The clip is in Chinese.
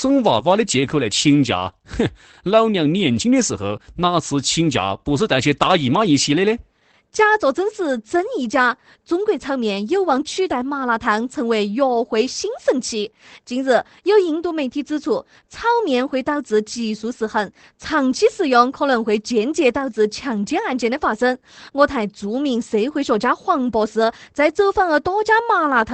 生娃娃的借口来请假，哼，老娘年轻的时候哪次请假不是带些大姨妈一起的呢？假作真是真亦假，中国炒面有望取代麻辣烫成为约会新神器。近日，有印度媒体指出，炒面会导致激素失衡，长期食用可能会间接导致强奸案件的发生。我台著名社会学家黄博士在走访了多家麻辣烫